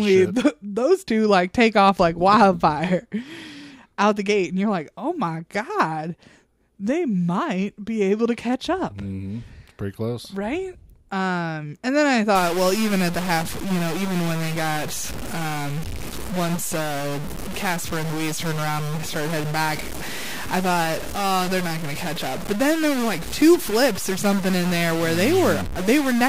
th- those two like take off like wildfire out the gate, and you're like, oh my god, they might be able to catch up. Mm-hmm. Pretty close, right? Um, and then I thought, well, even at the half, you know, even when they got, um, once uh, Casper and Louise turned around and started heading back, I thought, oh, they're not going to catch up. But then there was like two flips or something in there where they were mm-hmm. they were neck